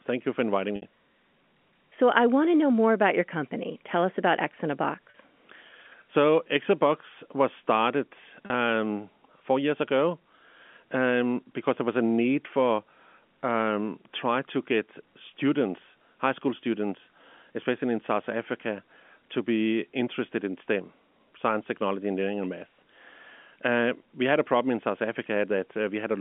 Thank you for inviting me. So I want to know more about your company. Tell us about XinaBox. So XinaBox was started um, four years ago um, because there was a need for um, try to get students, high school students, especially in South Africa, to be interested in STEM, science, technology, engineering, and math. Uh, we had a problem in South Africa that uh, we had a